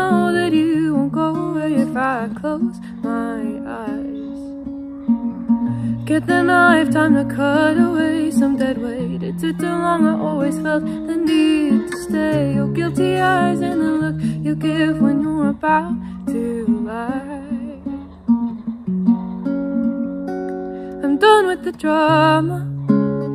know that you won't go away if I close my eyes Get the knife, time to cut away some dead weight It took too long, I always felt the need to stay Your guilty eyes and the look you give when you're about to with the drama.